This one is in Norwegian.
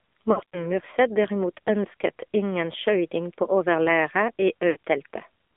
Morten Myrseth derimot, ønsket ingen skøyting på overlæret i ølteltet.